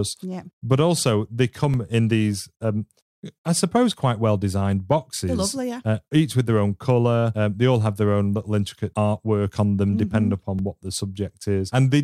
Yeah. But also they come in these um, I suppose quite well designed boxes. They're lovely, yeah. Uh, each with their own colour. Um, they all have their own little intricate artwork on them, mm-hmm. depending upon what the subject is. And they